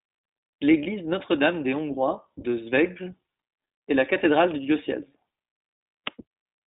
L'église Notre-Dame des Hongrois de Szeged est la cathédrale du diocèse.